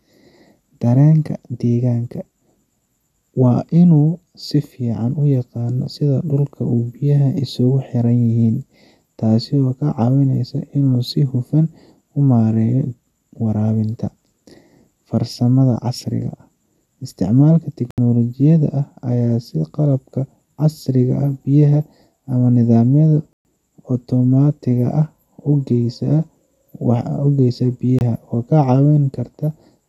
Dareenka deegaanka: Waa in uu si fiican u yaqaan sida dhulka iyo biyaha ay isugu xiran yihiin, taasoo ku caawinaysa inuu si hufan u maareeyo waraabinta. Farsamada casriga ah: Isticmaalka tiknoolajiyadda casriga ah sida qalabka cabirka biyaha ama nidaamyada otomaatigga ah ee waraabinta waxay ka caawin kartaa.